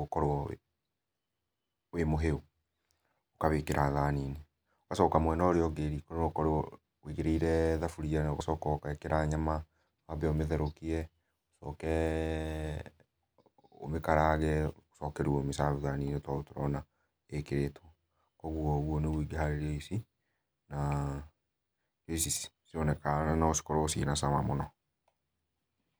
ũgũkorwo wĩ mũhĩu. Ũkawĩkĩra thani-inĩ. Ũgacoka mwena ũria ũngĩ riko noũ korwo ũigĩrĩire thaburia iyo ũgacoka ũgekĩra nyama, wambe ũmĩtherũkie, ũcoke ũmĩkarange, ũcoke rĩũ ũmĩcabanie ta ũ tũrona ĩkĩrĩtwo. Koguo ũguo nĩguo ĩngĩharĩria irio ici, na irio ici cironeka no cikorwo ciĩna cama mũno.